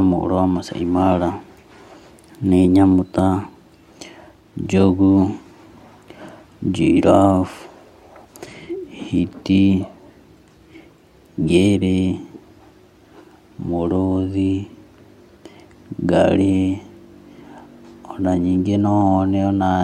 nyamũ rwa Maasai Mara, nĩ nyamũ ta njogũ, giraffe, hiti ngĩrĩ, mũrũthi, ngarĩ, o ningĩ no wone ona